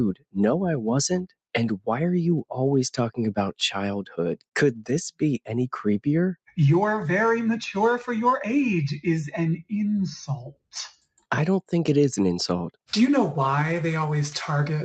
Dude, no, I wasn't. And why are you always talking about childhood? Could this be any creepier? You're very mature for your age is an insult. I don't think it is an insult. Do you know why they always target